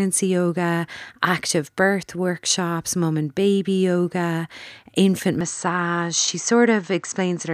yoga, active birth workshops, mum and baby yoga, infant massage. She sort of explains it